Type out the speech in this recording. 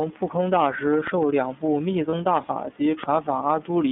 不空大师受两部密宗大法及传法阿阇黎